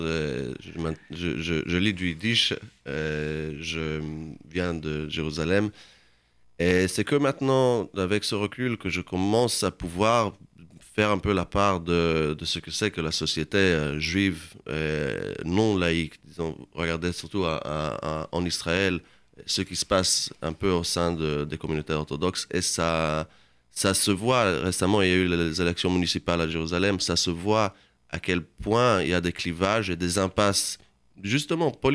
euh, je, lis du Yiddish, je viens de Jérusalem, et c'est que maintenant, avec ce recul, que je commence à pouvoir faire un peu la part de, ce que c'est que la société euh, juive euh, non laïque. Disons, regardez surtout en Israël ce qui se passe un peu au sein des communautés orthodoxes et ça, ça se voit récemment, il y a eu les élections municipales à Jérusalem, ça se voit à quel point il y a des clivages et des impasses justement